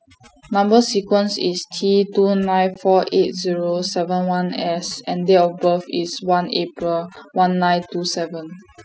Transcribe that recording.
Number sequence IS T two nine four eight Zero seven one S and Date of birth IS one April one nine two seven